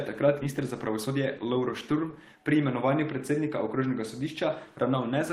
takrat minister za pravosodje Lovro Šturm pri imenovanju predsednika okrožnega sodišča ravnal